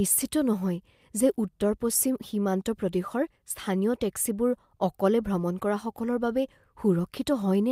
নিশ্চিত নহয় যে উত্তৰ পশ্চিম সীমান্ত প্ৰদেশৰ স্থানীয় টেক্সিবোৰ অকলে ভ্ৰমণ কৰাসকলৰ বাবে সুৰক্ষিত হয় নে